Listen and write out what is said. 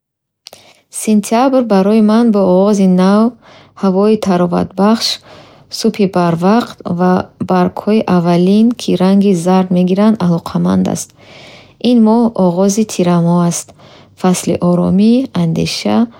Сентябр барои ман бо оғози нав, ҳавои тароватбахши субҳи барвақт ва баргҳои аввалин, ки ранги зард мегиранд, алоқаманд аст. Ин моҳ оғози тирамоҳ аст. Фасли оромӣ, андеша